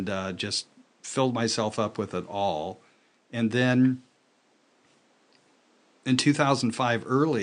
uh, just filled myself up with it all. And then in 2005 early,